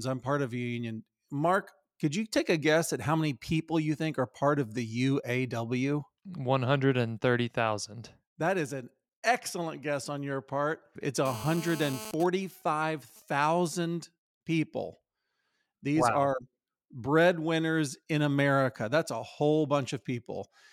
I'm part of a union. Mark, could you take a guess at how many people you think are part of the UAW? 130,000. That is an excellent guess on your part. It's 145,000 people. These wow. are breadwinners in America. That's a whole bunch of people.